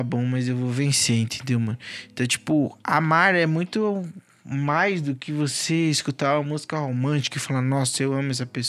bom, mas eu vou vencer, entendeu, mano? Então, tipo, amar é muito mais do que você escutar uma música romântica e falar, nossa, eu amo essa